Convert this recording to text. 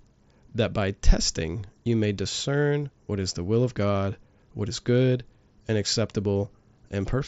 that by testing you may discern what is the will of God, what is good and acceptable and